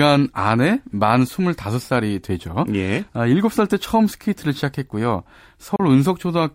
기간 안에 만 25살이 되죠. 예. 아, 7살 때 처음 스케이트를 시작했고요. 서울 은석초등학교와